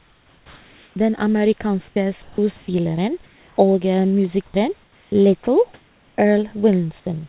Den amerikanske skuespilleren og musikeren "Little" Earl Wilson.